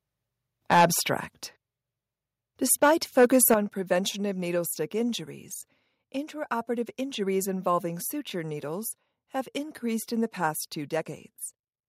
Abstract Despite focus on prevention of needle stick injuries, intraoperative injuries involving suture needles have increased in the past two decades.